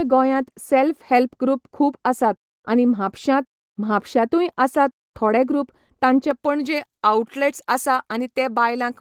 गोंयांत self help group खूब आसात आनी म्हापश्यांत, म्हापश्यांतूय आसात थोडे ग्रूप तांचे पणजे आउ्टलेट्स आसा आनी तें बायलांक